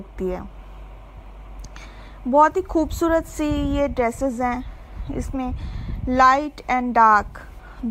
लगती है बहुत ही खूबसूरत सी ये ड्रेसेस हैं इसमें लाइट एंड डार्क